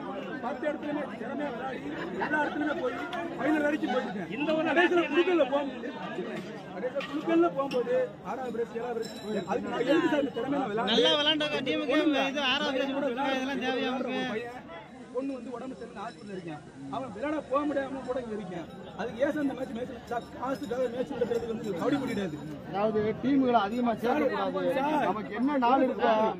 பத்து இடத்துலயுமே திறமையா விளையாடி எல்லா இடத்துலயுமே போய் ஃபைனல் வரைக்கும் போயிருக்கேன் இந்த ஒரு கடைசியில குழுக்கல்ல போகும்போது கடைசியில குழுக்கல்ல போகும்போது ஆறாவது பிரைஸ் ஏழாவது அதுக்கு நான் நல்லா விளையாண்டாங்க டீமுக்கு இது கூட இதெல்லாம் தேவையா அவனுக்கு பொண்ணு வந்து உடம்பு சரியில்லை ஹாஸ்பிட்டல் இருக்கேன் அவன் விளையாட போக முடியாம கூட இருக்கான் அதாவது டீம்களை அதிகமா சேர்க்கக்கூடாது நமக்கு என்ன நாள் இருக்கோ